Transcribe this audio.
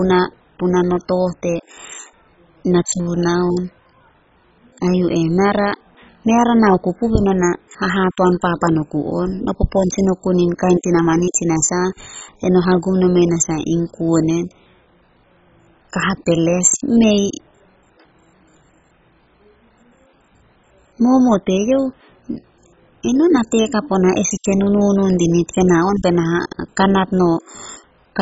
puna- puna no tooh Natsunaon. A yu eh, meara- meara na oku puh be nona hahatoan papan oku on. No popon sin oku nin kain tin namani tsi nasah. Eno hangum nomei nasah in kuo nen. Ka hapeles, mei. Momuo teyouh, eno nate hakap onah esih ke nunu dinit ke na on be na kanat